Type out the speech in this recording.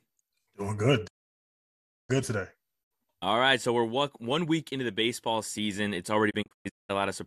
Doing good. good today. All right. So we're one week into the baseball season. It's already been crazy. Had a lot of